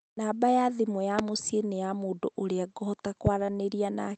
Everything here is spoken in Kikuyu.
namba ya thimũ ya mũciĩ nĩ ya mũndũ ũrĩa ngũhota kwaranĩria nake